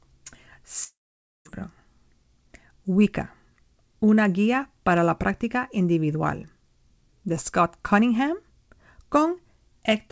Segundo libro, Wicca, una guía para la práctica individual, de Scott Cunningham, con Héctor